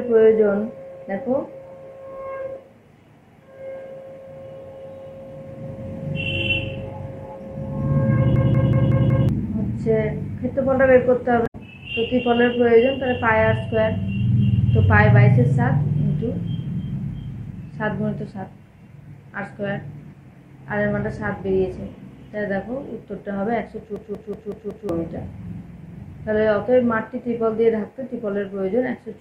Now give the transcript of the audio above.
প্রয়োজন দেখো হচ্ছে ক্ষেত্রফলটা বের করতে হবে তো ত্রিপলের প্রয়োজন তাহলে পায়ে আর স্কোয়ার তো পায়ে বাইশের সাত ইন্টু সাত গুণিত সাত আর স্কোয়ার আরের মানটা সাত বেরিয়েছে তাহলে দেখো উত্তরটা হবে একশো চুয়ান্ন বর্গমিটার তাহলে অতএব মাঠটি ত্রিপল দিয়ে ঢাকতে ত্রিপলের প্রয়োজন একশো